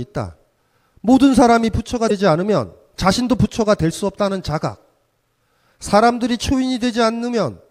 있다. 모든 사람이 부처가 되지 않으면 자신도 부처가 될 수 없다는 자각. 사람들이 초인이 되지 않으면